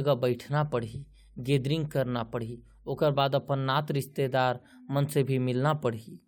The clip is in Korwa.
साथ बैठना पढ़ी और नाता रिश्तेदार मन जग बात करना पढ़ी।